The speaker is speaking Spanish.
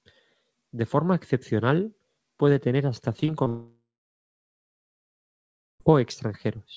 De forma excepcional puede tener hasta cinco o extranjeros.